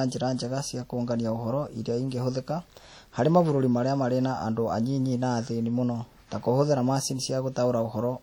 njĩra njega cia kũũngania ũhoro iria ingĩhũthĩka harĩ mabũrũri marĩa marĩ na andũ anyinyi na athĩni mũno (ta kũhũthĩra macini ya gũtaũra ũhoro